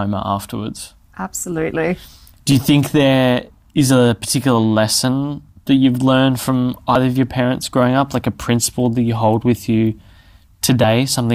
coma afterwards. Absolutely. Do you think there is a particular lesson that you've learned from either of your parents growing up, like a principle that you hold with you today, something